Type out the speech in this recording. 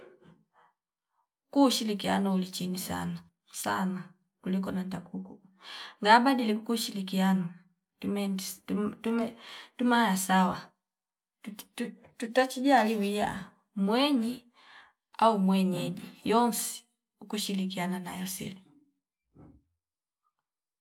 kuu shirikiano ulichimi sana sana kuliko nanta kuuko ngaa badiliku kuushirikiano tumendi tuma yasawa tu- tu- tutachilia yali wiya mwenyi au mwenyeji yoosi kuku shirikiana nayosiri.